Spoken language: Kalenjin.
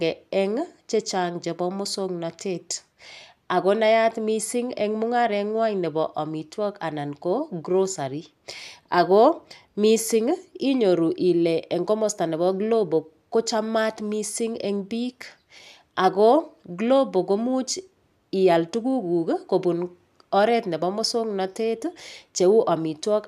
eng' chechang' chebo mosong'natet ako nayat mising' eng' mung'areg'wai nebo omitwok anan ko grocery ako mising' inyoru ile eng' komosta nebo glovo kochamat mising' eng' biik ako glovo komuch ial tugukuk kobun oret nebo mosong'natet cheu omitwok